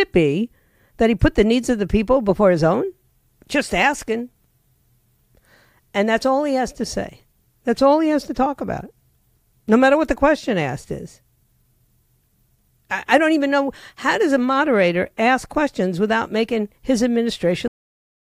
it be that he put the needs of the people before his own? Just asking. And that's all he has to say. That's all he has to talk about, no matter what the question asked is. I don't even know how does a moderator ask questions without making his administration